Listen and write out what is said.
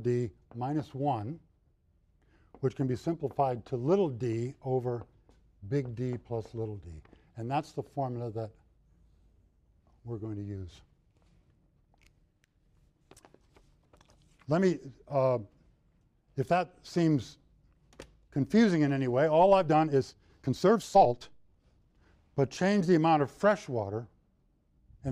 d minus 1, which can be simplified to little d over big D plus little d. And that's the formula that we're going to use. Let me, uh, if that seems confusing in any way, all I've done is conserve salt, but change the amount of fresh water, and